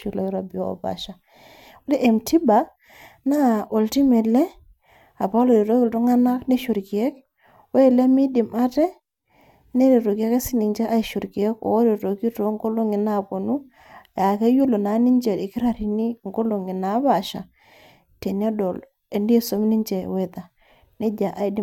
ilo kirobi opaasha. Ore entiba naa oltim ele opa oretoki iltung'anak neisho ilkeek, ore ilemeidim aate neretoki ake sii ninche aisho ilkeek too inkolong'i naapuonu, aa keyiolo naake ninche ilkitarini inkolong'i napaasha tenedol anaa eisum ninche weather, neija aidim